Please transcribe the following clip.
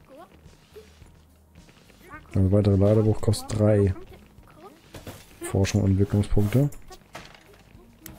Eine weitere Ladebuch kostet 3 Forschung und Entwicklungspunkte.